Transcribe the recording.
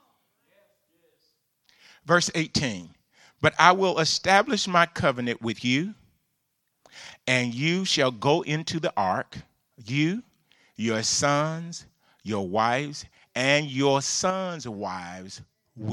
Verse 18 But I will establish my covenant with you, and you shall go into the ark, you, your sons, your wives, and your sons' wives